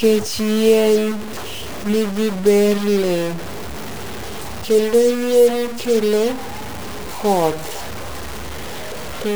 nikech yien nigi berne. Kendo yien kelo koth. To